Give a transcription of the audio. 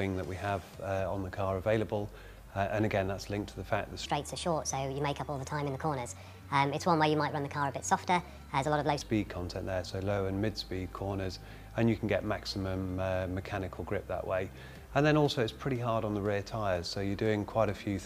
wing that we have uh, on the car available uh, and again, that's linked to the fact the straights are short, so you make up all the time in the corners. Um, it's one way you might run the car a bit softer. Uh, there's a lot of low speed content there, so low and mid speed corners, and you can get maximum uh, mechanical grip that way. And then also it's pretty hard on the rear tyres, so you're doing quite a few